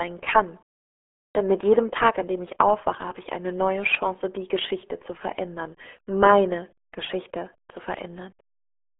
sein kann. Denn mit jedem Tag, an dem ich aufwache, habe ich eine neue Chance, die Geschichte zu verändern, meine Geschichte zu verändern.